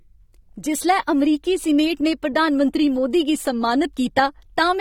जिसलै अमरीकी सीनेट ने प्रधानमंत्री मोदी गी सम्मानत कीता तां